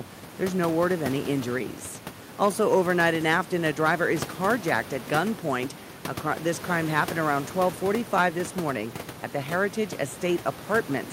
There's no word of any injuries. Also, overnight in Affton, a driver is carjacked at gunpoint. Cr- this crime happened around 12:45 this morning at the Heritage Estate Apartments.